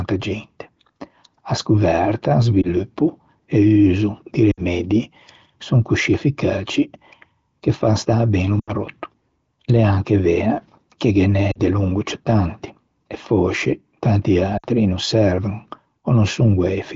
gente. A scoverta, o sviluppo e uso di remeddi son coscì efficaci che fan stâ ben o maròtto. L'é anche vea che ghe n'é delongo ciù tanti e fòsce tanti atri no servan o no son guæi